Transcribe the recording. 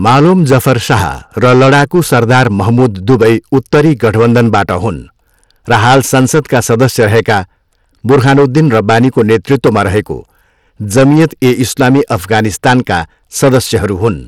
मालोम जफर शाह र लडाकु सरदार महमुद दुबै उत्तरी गठबन्धनबाट हुन् र हाल संसद्का सदस्य रहेका बुर्हानुद्दिन रब्बानीको नेतृत्वमा रहेको जमियत ए इस्लामी अफगानिस्तानका सदस्यहरू हुन्।